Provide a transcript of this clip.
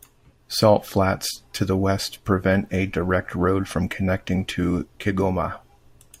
Salt flats to the west prevent a direct road from connecting to Kigoma.